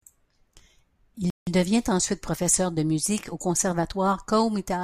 Il devient ensuite professeur de musique au conservatoire Komitas